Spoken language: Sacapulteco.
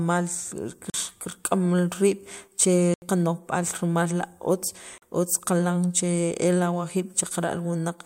kirk'am wii' riib' che qano'jb'al rimal la' otz otz qilan che el awajiib' xaqara' li wunaq